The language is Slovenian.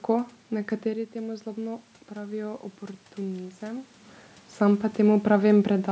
tako, nekateri temu zlobno pravijo oportunizem, sam pa temu pravim